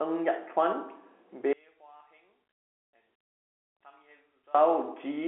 Ng Yat Chuan Bey Hua Heng and Thamizhavel G